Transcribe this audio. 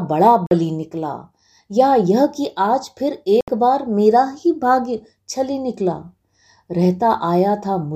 बड़ा बलि निकला या यह कि आज फिर एक बार मेरा ही भाग्य छली निकला रहता आया था